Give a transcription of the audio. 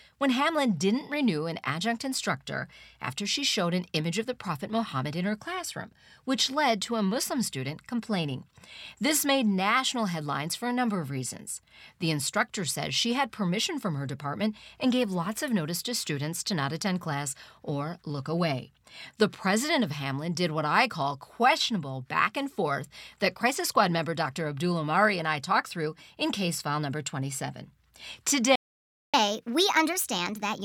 when Hamline didn't renew an adjunct instructor after she showed an image of the Prophet Muhammad in her classroom, which led to a Muslim student complaining. This made national headlines for a number of reasons. The instructor says she had permission from her department and gave lots of notice to students to not attend class or look away. The president of Hamline did what I call questionable back and forth that Crisis Squad member Dr. Abdul Omari and I talked through in case file number 27. Today, we understand that